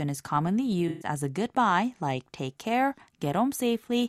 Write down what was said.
is commonly used as a goodbye, like take care, get home safely,